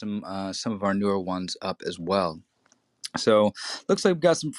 some uh, some of our newer ones up as well. So looks like we've got some